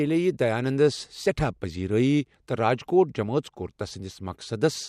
میٛلییہِ دیاننٛدس سٮ۪ٹھاہ پزیٖرٲیی، تہٕ راجکوٹ جمٲژ کوٚر تس سٕنٛدس مقصدس